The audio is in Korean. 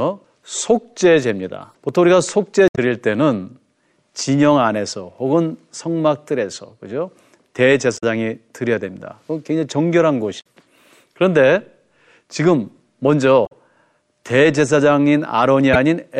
속죄제입니다. 보통 우리가 속죄제를 드릴 때는 진영 안에서 혹은 성막들에서 그죠? 대제사장이 드려야 됩니다. 굉장히 정결한 곳이에요. 그런데 지금 먼저 대제사장인 아론이 아닌